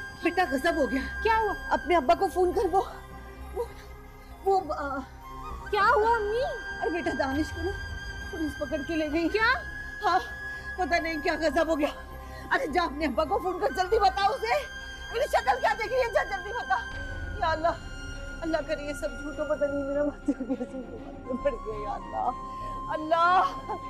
बेटा गजब हो गया क्या हुआ अपने अब्बा को फोन कर वो वो, वो आ, क्या हुआ अम्मी अरे बेटा दानिश को ना पुलिस पकड़ के ले गई क्या हाँ पता नहीं क्या गजब हो गया अरे जा अपने अब्बा को फोन कर जल्दी बता उसे मेरी शक्ल क्या देख रही है जा जल्दी बता या अल्लाह अल्लाह करे ये सब झूठो पता नहीं मेरा माथे बढ़ तो गया या अल्लाह अल्लाह